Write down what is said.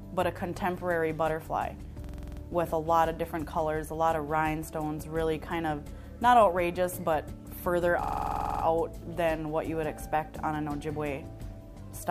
but a contemporary butterfly with a lot of different colors, a lot of rhinestones, really kind of not outrageous, but further out than what you would expect on an Ojibwe